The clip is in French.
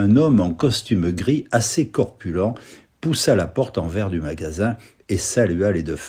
un homme en costume gris assez corpulent poussa la porte en verre du magasin et salua les deux